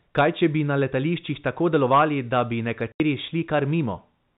Kaj če bi na letališčih tako delovali, da bi nekateri šli kar mimo?